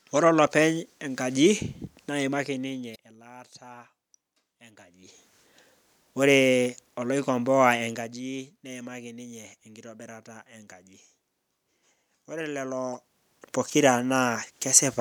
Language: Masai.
Ore olopeny enkaji, naa eimaki ninye elaata enkaji. Ore oloikomboa enkaji, neimaki ninye enkitonirata enkaji. Kore lelo pokira naa kesipa